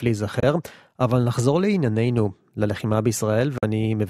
להיזכר. אבל נחזור לענייננו, ללחימה בישראל, ואני מבין